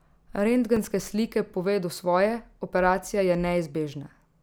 Rentgenske slike povedo svoje, operacija je neizbežna.